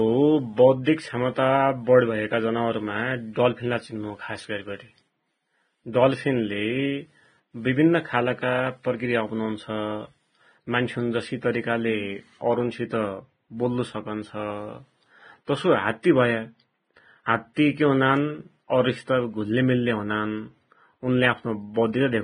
बौद्दिक क्षमता बढी भयाका जनावरमाइ डल्फ़िनलाइ चिन्नौ खासगरी बटि । डल्फ़िनले विभिन्न खालका प्रकिया अपनुन्छ । मान्सुनजसि तरिकाले औरुन्सित बोल्लु सकुन्छ। तसोई हात्ती भया, हात्ती कि हुनान औरसित घुल्यामिल्या हुनान, उन्ले आफ्नो बौद्धिकता